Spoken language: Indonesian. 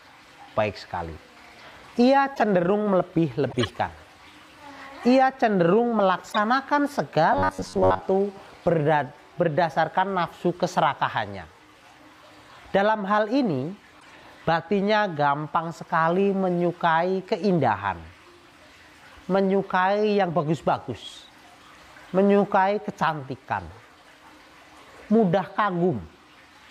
baik sekali. Ia cenderung melebih-lebihkan ia cenderung melaksanakan segala sesuatu berdasarkan nafsu keserakahannya. Dalam hal ini, batinya gampang sekali menyukai keindahan, menyukai yang bagus-bagus, menyukai kecantikan, mudah kagum,